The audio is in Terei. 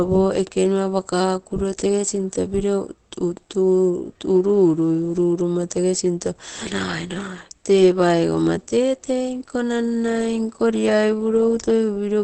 ekenuapakakuro tese sinto piro uru urui, uru urumo tese sinto nagai ino tee paisoma tetei nko nannainko uaipuro egu toi upiro